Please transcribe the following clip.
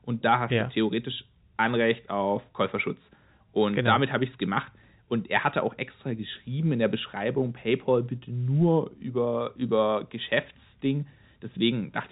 und da hast ja. du theoretisch Anrecht auf Käuferschutz. Und genau. damit habe ich es gemacht. Und er hatte auch extra geschrieben in der Beschreibung, PayPal bitte nur über, über Geschäftsding Deswegen dachte